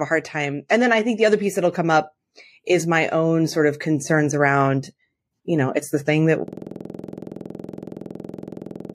a hard time. And then I think the other piece that'll come up is my own sort of concerns around, you know, it's the thing that